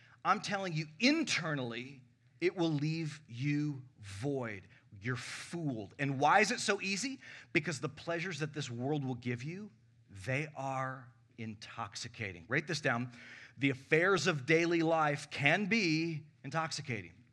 I'm telling you, internally, it will leave you void you're fooled. And why is it so easy? Because the pleasures that this world will give you, they are intoxicating. Write this down. The affairs of daily life can be intoxicating.